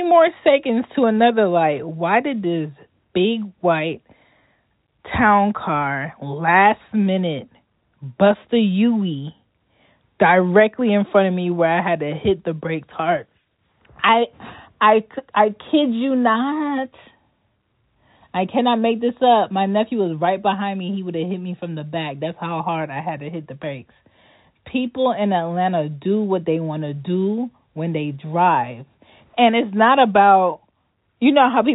more seconds to another light. Why did this big white town car last minute bust a Yui directly in front of me where I had to hit the brakes hard? I I I kid you not. I cannot make this up. My nephew was right behind me. He would have hit me from the back. That's how hard I had to hit the brakes. People in Atlanta do what they want to do when they drive. And it's not about, you know, how people